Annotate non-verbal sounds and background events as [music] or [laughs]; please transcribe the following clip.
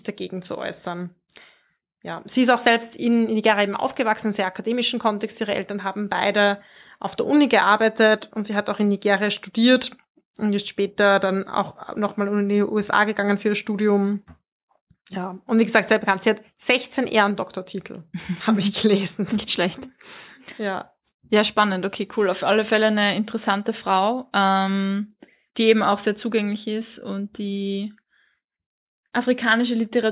dagegen zu äußern. Ja, sie ist auch selbst in Nigeria eben aufgewachsen, sehr akademischen Kontext. Ihre Eltern haben beide auf der Uni gearbeitet und sie hat auch in Nigeria studiert und ist später dann auch nochmal in die USA gegangen für ihr Studium. Ja, und wie gesagt, sehr bekannt. Sie hat 16 Ehrendoktortitel, [laughs] habe ich gelesen. Nicht schlecht. Ja. Ja, spannend. Okay, cool. Auf alle Fälle eine interessante Frau, ähm, die eben auch sehr zugänglich ist und die afrikanische Literatur